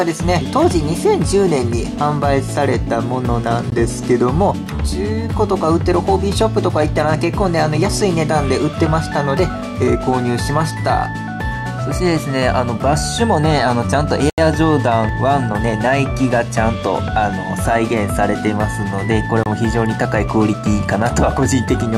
ですね当時2010年に販売されたものなんですけども中古とか売ってるホービーショップとか行ったら結構ねあの安い値段で売ってましたので、えー、購入しましたそしてですね、あの、バッシュもね、あの、ちゃんとエアジョーダン1のね、ナイキがちゃんと、あの、再現されてますので、これも非常に高いクオリティかなとは個人的に